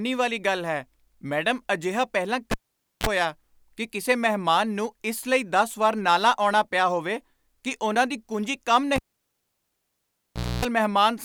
ਵਾਲੀ ਗੱਲ ਹੈ, ਮੈਡਮ ਅਜਿਹਾ ਪਹਿਲਾਂ ਹੋਇਆ ਕੀ ਕਿਸੇ ਮਹਿਮਾਨ ਨੂੰ ਇਸ ਲਈ ਦਸ ਵਾਰ ਨਾਲਾਂ ਆਉਣਾ ਪਿਆ ਹੋਵੇ ਕੀ ਉਨ੍ਹਾਂ ਦੀ ਕੁੰਜੀ ਕੰਮ ਨਹੀਂ ਮਹਿਮਾਨ